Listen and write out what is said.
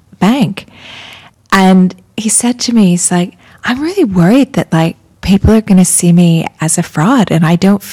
bank. And he said to me, he's like, I'm really worried that like people are going to see me as a fraud and I don't